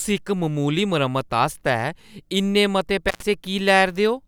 इक ममूली मरम्मत आस्तै इन्ने मते पैसे की लै 'रदे ओ?